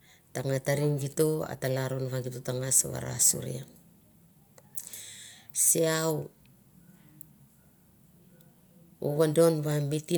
ta nga tari gito a ta lalron va gito ta ngas varasuria. Se iau uvodon va mi